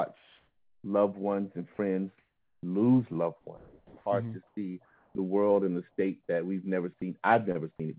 loved ones and friends lose loved ones. It's hard mm-hmm. to see the world in the state that we've never seen. I've never seen it